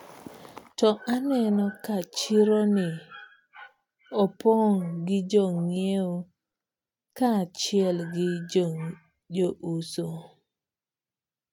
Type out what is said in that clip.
to aneno ka chironi opong' gi jo ng'iewo kaachiel gi jouso.